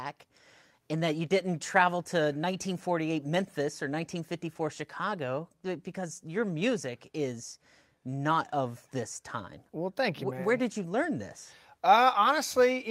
and that you didn't travel to 1948 Memphis or 1954 Chicago because your music is not of this time. Well, thank you, man. Where did you learn this? Uh, honestly,